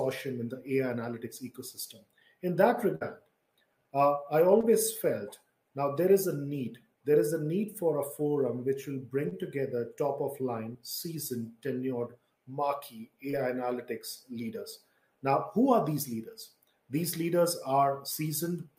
consortium in the AI analytics ecosystem. In that regard, uh, I always felt now, there is a need. There is a need for a forum which will bring together top of line, seasoned, tenured, marquee AI analytics leaders. Now, who are these leaders? These leaders are seasoned,